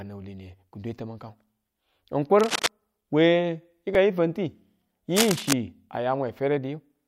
kanang wule niye ki nwe tamang kangu, n kur we yikayu fanti yiyu chi a mwe fere di